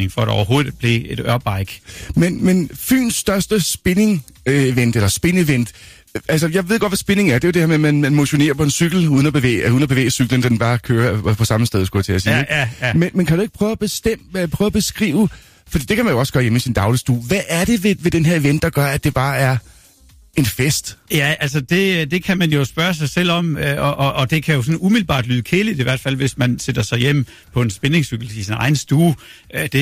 for at der overhovedet blev et Ørbike. Men, men Fyns største spinning-event, øh, eller spin-event, Altså, jeg ved godt, hvad spinning er. Det er jo det her med, at man, man motionerer på en cykel, uden at bevæge, uden at bevæge cyklen. Den bare kører på samme sted, skulle jeg til at sige. Ja, ja, ja. Men, men kan du ikke prøve at, bestemme, øh, prøve at beskrive, for det kan man jo også gøre hjemme i sin dagligstue. Hvad er det ved, ved den her event, der gør, at det bare er en fest? Ja, altså det, det kan man jo spørge sig selv om, øh, og, og, og det kan jo sådan umiddelbart lyde kedeligt, i hvert fald hvis man sætter sig hjem på en spændingscykel i sin egen stue. Øh, det